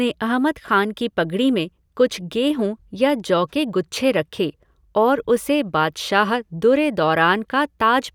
अहमद खान की पगड़ी में कुछ गेहूँ या जौ के गुच्छे रखे और उसे बादशाह दुर ए दौरान का ताज